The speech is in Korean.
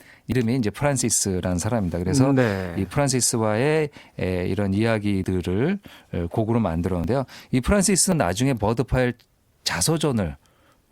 이름이 이제 프란시스라는 사람입니다. 그래서 네. 이 프란시스와의 이런 이야기들을 곡으로 만들었는데요. 이 프란시스는 나중에 버드파일 자서전을